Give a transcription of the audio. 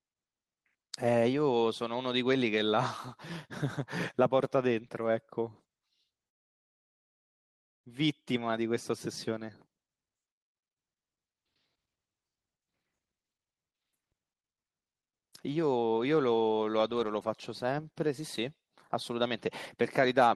Eh, io sono uno di quelli che la, la porta dentro, ecco, vittima di questa ossessione. Io, io lo, lo adoro, lo faccio sempre, sì, sì, assolutamente. Per carità,